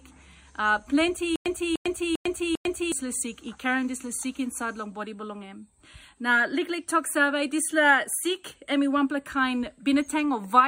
uh, plenty this lasik He carrying this lasik inside long body belong em Now lik lik tok save this la sik emi wampla kind binatang or